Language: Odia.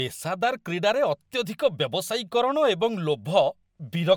ପେସାଦାର କ୍ରୀଡ଼ାରେ ଅତ୍ୟଧିକ ବ୍ୟବସାୟୀକରଣ ଏବଂ ଲୋଭ